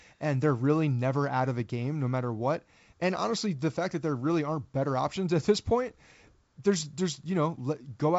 and they're really never out of a game no matter what. And honestly, the fact that there really aren't better options at this point, there's there's you know let, go